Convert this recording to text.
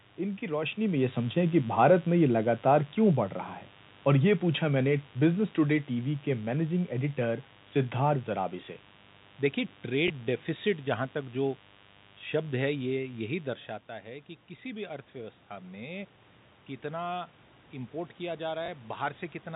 इनकी रोशनी में ये समझें कि भारत में ये लगातार क्यों बढ़ रहा है और ये पूछा मैंने बिजनेस टुडे टीवी के मैनेजिंग एडिटर सिद्धार्थ जराबी से देखिए ट्रेड डेफिसिट जहां तक जो शब्द है ये यही दर्शाता है कि किसी भी अर्थव्यवस्था में कितना इंपोर्ट किया जा रहा है बाहर से कितना